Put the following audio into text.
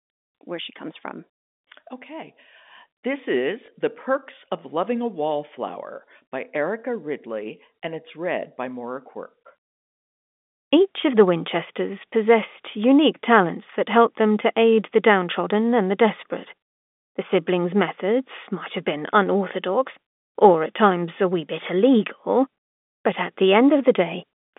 where she comes from. Okay. This is The Perks of Loving a Wallflower by Erica Ridley, and it's read by Maura Quirk. Each of the Wynchesters possessed unique talents that helped them to aid the downtrodden and the desperate. The siblings' methods might have been unorthodox, or at times a wee bit illegal, but at the end of the day,